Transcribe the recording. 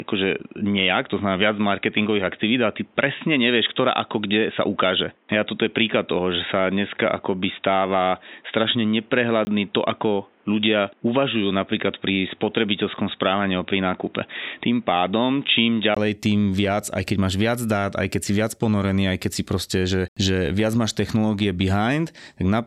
akože nejak, to znamená viac marketingových aktivít, a ty presne nevieš, ktorá ako kde sa ukáže. Ja toto je príklad toho, že sa dneska akoby stáva strašne neprehľadný to, ako ľudia uvažujú napríklad pri spotrebiteľskom správaní o pri nákupe. Tým pádom, čím ďalej, tým viac, aj keď máš viac dát, aj keď si viac ponorený, aj keď si proste, že, že viac máš technológie behind, tak napriek